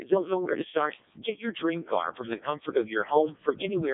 don't know where to start? Get your dream car from the comfort of your home from anywhere